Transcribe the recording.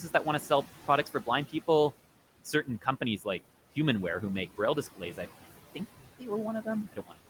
that want to sell products for blind people. Certain companies like Humanware who make braille displays, I, I think they were one of them. I don't want to,